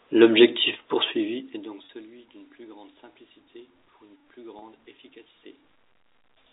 L’objectif poursuivi est donc celui d’une plus grande simplicité, pour une plus grande efficacité.